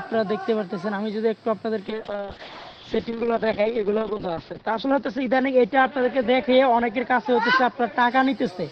আপনারা দেখতে পারতেছেন আমি যদি একটু আপনাদেরকে সেটিংগুলো দেখাই এগুলোও কিন্তু আছে তা আসলে হইতেছে ইদানিং এটা আপনাদেরকে দেখে অনেকের কাছে হইতেছে আপনার টাকা নিতেছে